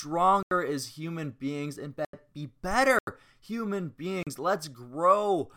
stronger as human beings and be better human beings. Let's grow